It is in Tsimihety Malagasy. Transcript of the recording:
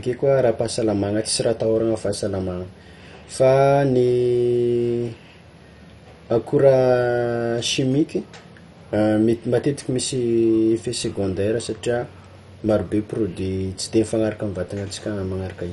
koa ara-pahasalamagna tsisy raha atahorana fahasalamagna fa ny akora simiky mety matetiky misy effet secondaire satria marobe produit tsy de mifagnaraka amin'ny vatanatsiky ah magnaraka